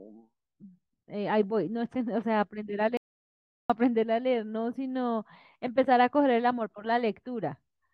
eh, ahí voy, no es que, o sea, aprender a aprender a leer, no, sino empezar a coger el amor por la lectura.